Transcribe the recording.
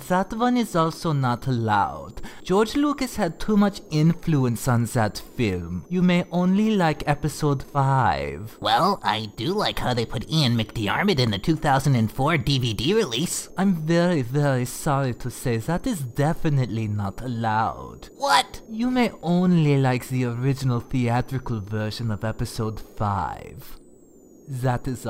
That one is also not allowed. George Lucas had too much influence on that film. You may only like episode 5. Well, I do like how they put Ian McDiarmid it in the 2004 DVD release. I'm very very sorry to say that is definitely not allowed. What? You may only like the original theatrical version of episode 5. That is